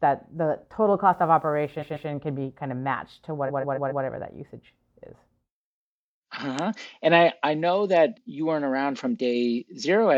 that the total cost of operation can be kind of matched to whatever that usage uh-huh. And I, I know that you weren't around from day zero